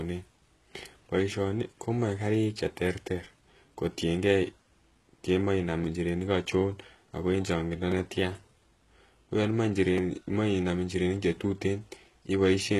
Boisioni komoe karik cheterter kotiengee kemoe inam njirenik anchon ako en chongindo netyan ako yon imoe njiren imoe inam njirenik chetuten iboisien